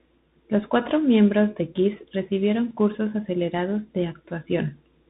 Los cuatro miembros de Kiss recibieron cursos acelerados de actuación.